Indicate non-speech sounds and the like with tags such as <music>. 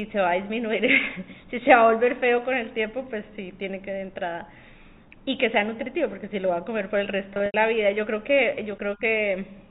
se va a disminuir, <laughs> si se va a volver feo con el tiempo, pues sí, tiene que de entrada Y que sea nutritivo, porque si lo va a comer por el resto de la vida, yo creo que, yo creo que,